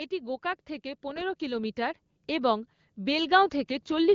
এটি গোকাক থেকে পনেরো কিলোমিটার এবং বেলগাঁও থেকে চল্লিশ